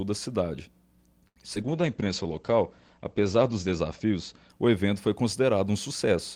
da cidade. Segundo a imprensa local, apesar dos desafios, o evento foi considerado um sucesso.